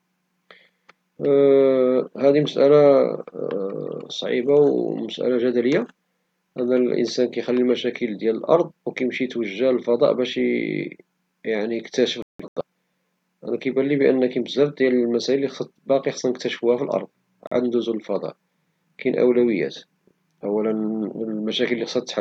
هذه مسألة صعيبة ومسألة جدلية ، الانسان كيخلي المشاكل ديال الأرض وكيتوجه للفضاء، أنا كيبالي باقي بزاف ديال المسائل لي خصنا نكتاشفوها في الأرض عاد ندوزو للفضاء ، كاين أولويات أولا المشاكل لي خصها تحل